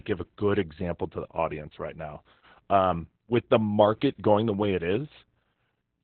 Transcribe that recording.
give a good example to the audience right now. Um, with the market going the way it is,